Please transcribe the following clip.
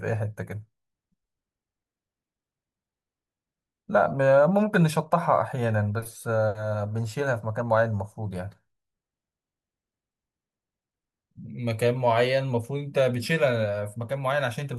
في اي حته كده لا م- ممكن نشطحها احيانا بس آه، بنشيلها في مكان معين المفروض يعني مكان معين المفروض انت بتشيلها في مكان معين عشان انت